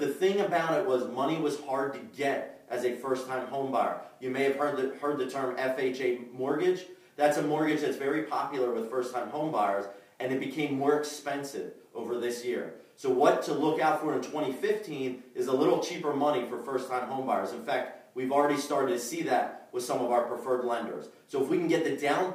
the thing about it was money was hard to get as a first-time homebuyer. You may have heard the, heard the term FHA mortgage. That's a mortgage that's very popular with first-time homebuyers, and it became more expensive over this year. So what to look out for in 2015 is a little cheaper money for first-time homebuyers. In fact, we've already started to see that with some of our preferred lenders. So if we can get the down